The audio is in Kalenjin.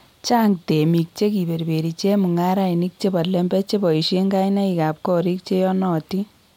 Chang temik chekiberberi chemung'arainik chebo lembech che boisien kainaikab korik cheyanotin